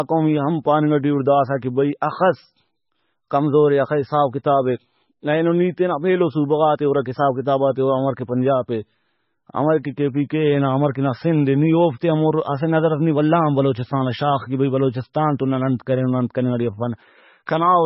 قوم ای ہم پاننگ ٹی اُٹ داسہ کہ بھئی ہخس کمزورے ہخہ حساب کتابے اینو نی تینا ایلو صوبہ غاتے ہُرک حساب کتاباتے ہُر امر کہ پنجاب اے امر کہ کے پی کے اے نا امر کہ نا سندھ اے نی اوفتے ہم ہُر اسہ نظرس نی ولا ہم بلوچستان آ شاغ کہ بھئی بلوچستان تو نن انت کرینن انت کننگ ٹی افن۔ کنا